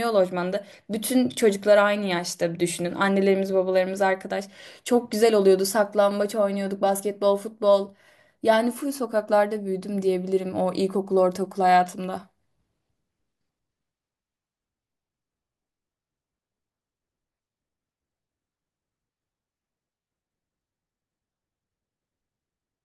lojmanda. Bütün çocuklar aynı yaşta düşünün. Annelerimiz, babalarımız, arkadaş. Çok güzel oluyordu. Saklambaç oynuyorduk, basketbol, futbol. Yani full sokaklarda büyüdüm diyebilirim o ilkokul, ortaokul hayatımda.